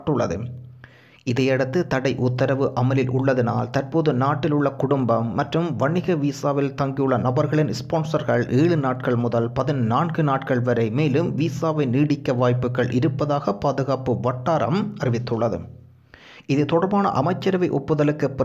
இதையடுத்து தடை உத்தரவு அமலில் உள்ளதனால் தற்போது நாட்டில் உள்ள குடும்பம் மற்றும் வணிக விசாவில் தங்கியுள்ள நபர்களின் ஸ்பான்சர்கள் ஏழு நாட்கள் முதல் பதினான்கு நாட்கள் வரை மேலும் விசாவை நீடிக்க வாய்ப்புகள் இருப்பதாக பாதுகாப்பு வட்டாரம் அறிவித்துள்ளது இது தொடர்பான அமைச்சரவை ஒப்புதலுக்கு